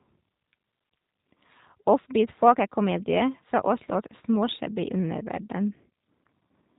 Off-beat folkekomedie fra Oslos småshabby underverden.